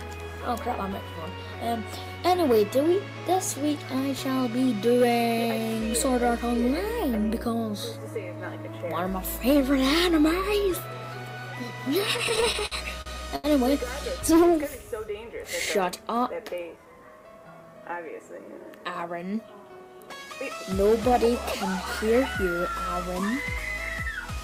Oh crap, I'm microphone. Um anyway, do we this week I shall be doing Sword Art Online because one of my favorite animes. Yeah! Anyway, it's so dangerous. Shut that, up. That Obviously. Aaron. Wait. Nobody can hear you, Aaron.